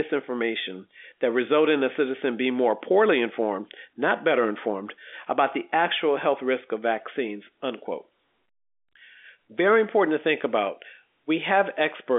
misinformation that result in a citizen being more poorly informed, not better informed, about the actual health risk of vaccines, unquote. Very important to think about. We have experts